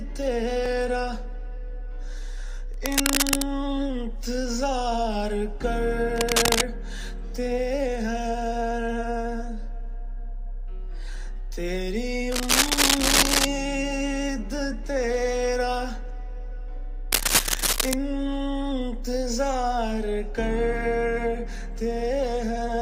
तेरा इंतजार करते हैं तेरी उम्मीद तेरा इंतजार करते